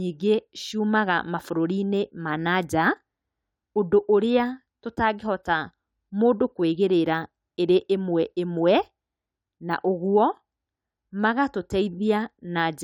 nyingĩ ciumaga mabũrũri-nĩ ma nanja ũndũ ũrĩa tũtangĩhota mũndũ kwĩgĩrĩra ĩrĩ ĩmwe ĩmwe na ũguo magatũteithia na